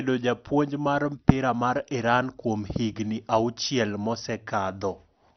japuonj mar mpira mar Iran kuom higni auchiel mosekadho.